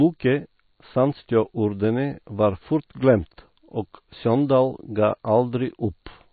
kloke Sandstø-ordene var fort glemt, og Sogndal ga aldri opp.